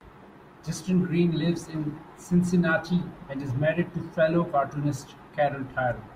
Justin Green lives in Cincinnati, and is married to fellow cartoonist Carol Tyler.